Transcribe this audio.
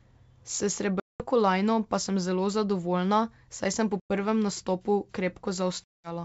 S srebrno kolajno pa sem zelo zadovoljna, saj sem po prvem nastopu krepko zaostajala.